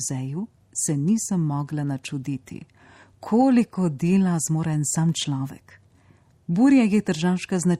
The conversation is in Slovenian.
muzeju, se nisem mogla načuditi, koliko dela zmore en sam človek. Burja je tržanska